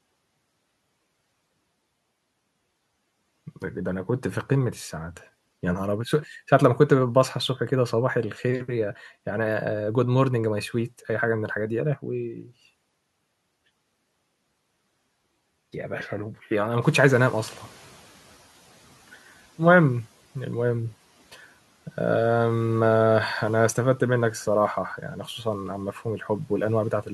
ده ده انا كنت في قمه السعاده يا نهار ابيض شو- ساعه لما كنت بصحى الصبح كده صباح الخير يا يعني جود مورنينج ماي سويت اي حاجه من الحاجات دي يا لهوي يا باشا لوب يعني انا ما كنتش عايز انام اصلا المهم المهم أم آه، انا استفدت منك الصراحه يعني خصوصا عن مفهوم الحب والانواع بتاعه